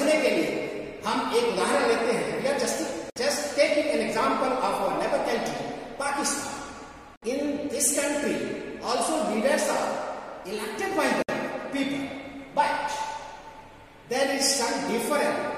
के लिए हम एक उदाहरण लेते हैं we are just just taking an example of our neighbour country Pakistan in this country also leaders are elected by the people but there is some different